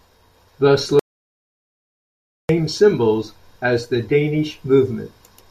The Slovenians same symbols as the Danish movement.